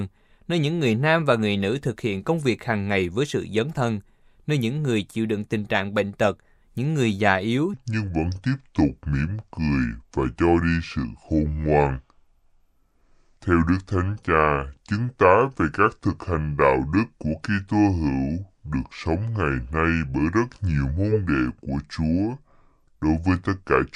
nơi những người nam và người nữ thực hiện công việc hàng ngày với sự dấn thân – nơi những người chịu đựng tình trạng bệnh tật, những người già yếu nhưng vẫn tiếp tục mỉm cười và cho đi sự khôn ngoan. Theo Đức Thánh Cha, chứng tá về các thực hành đạo đức của Kitô hữu được sống ngày nay bởi rất nhiều môn đệ của Chúa, đối với tất cả